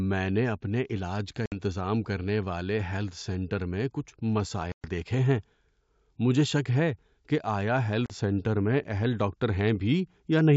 میں نے اپنے علاج کا انتظام کرنے والے ہیلتھ سینٹر میں کچھ مسائل دیکھے ہیں۔ مجھے شک ہے کہ آیا ہیلتھ سینٹر میں اہل ڈاکٹر ہیں بھی یا